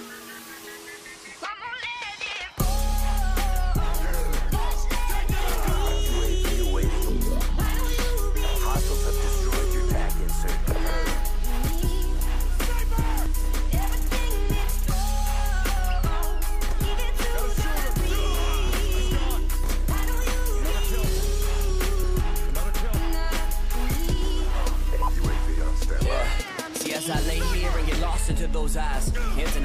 those eyes. Can't deny